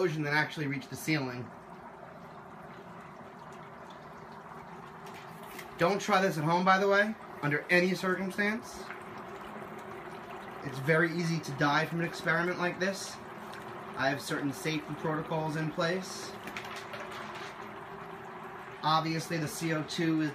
that actually reached the ceiling. Don't try this at home, by the way, under any circumstance. It's very easy to die from an experiment like this. I have certain safety protocols in place. Obviously, the CO2 is